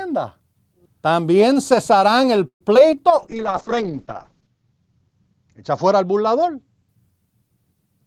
También cesarán el pleito y la afrenta. Echa fuera al burlador,